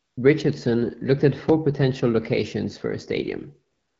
Richardson looked at four potential locations for a stadium,